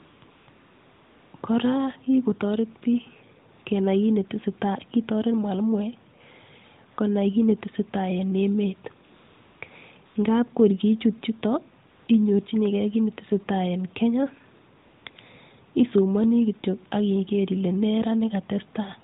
Kora kikotoret biik kenai kiit ne tese tai. Kikotoret mwalimoek konai kiit netese tai en emet , ngap kor ngichut yuto inai kiit netese tai eng Kenya isomani kitio kole nee ra ne katestai